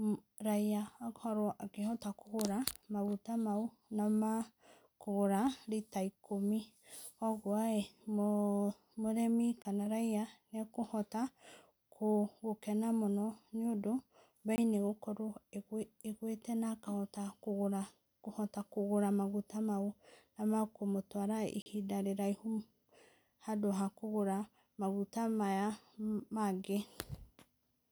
raĩa akorwo akĩhota kũgũra magũta maũ na ma kũgũra lĩta ikũmi. Ũgũo mũrĩmi kana raĩa nĩakũhota gũkena mũno nĩ ũndũ beĩ nĩgũkorwo ĩgũĩte na akahota kũgũra magũta maũ na ma kũmũtwara ihĩinda riraihũ handũ ha kũgũra maguta maya mangĩ.